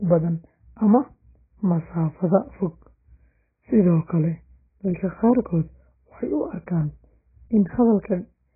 badan ama masaafada fog. Sidoo kale, dadka qaarkood waxay u arkaan in hadalka